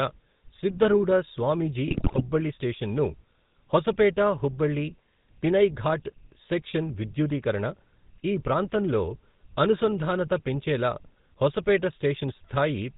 సిద్ధ రూధ స్వామీజీ హుబ్బళ్ళి స్టేషన్ ను, హోసపేట హుబ్బళ్ళి తినైఘాట్ సెక్షన్ విద్యుదీకరణ, ఈ ప్రాంతంలో అనుసంధానత పెంచేలా హోసపేట స్టేషన్ స్థాయి